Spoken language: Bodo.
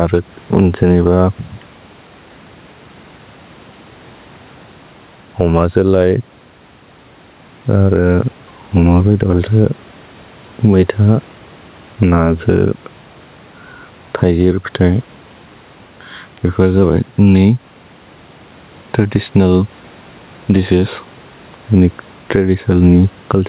अरुत् उन्त्जेनि ब, ओम जे लै। अर् होम बै दव्ल, मेथ, नज, थै हिर् पितै। अर्ज बै, ने त्रदिसिओनल् लिसेसो, त्रदिसिओनल् ने,